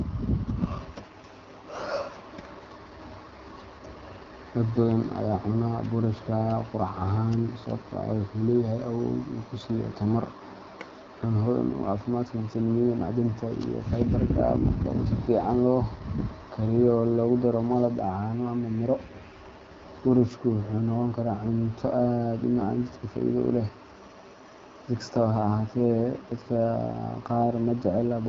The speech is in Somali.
Dad badan ayaa u cunaa boorashka quraac ahaan sababtoo ah wuxuu leeyahay awood uu ku siiyo tamar, wuxuuna hodan ku yahay fiitamiinada, macdanta, iyo fiber-ka. Marka uu si fiican loo kariyo oo lagu daro malab, caano, ama miro, boorashku wuxuu noqon karaa cunto aad u macaan oo jidhka faa’iido u leh. Si kastaba ha ahaatee, dadka qaar ma jecla